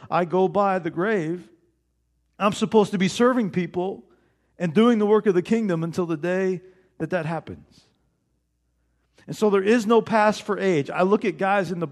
I go by the grave, I'm supposed to be serving people and doing the work of the kingdom until the day that that happens. And so there is no pass for age. I look at guys in the